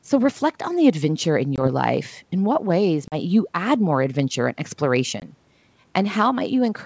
So reflect on the adventure in your life. In what ways might you add more adventure and exploration? And how might you encourage